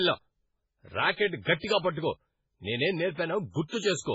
పిల్లా. రాకెట్ గట్టిగా పట్టుకో. నేనేం నేర్పానో గుర్తుచేస్కో.